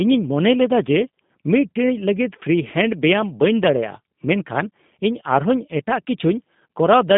ᱤᱧᱤᱧ ᱢᱚᱱᱮ ᱞᱮᱫᱟ ᱡᱮ ᱢᱤᱫ ᱴᱤᱲᱤᱡ ᱞᱟᱹᱜᱤᱫ ᱯᱷᱨᱤ ᱦᱮᱱᱰ ᱵᱮᱭᱟᱢ ᱵᱟᱹᱧ ᱫᱟᱲᱮᱭᱟᱜᱼᱟ, ᱢᱮᱱᱠᱷᱟᱱ ᱤᱧ ᱟᱨᱦᱚᱸ ᱮᱴᱟᱜ ᱠᱤᱪᱷᱩᱧ ᱠᱚᱨᱟᱣ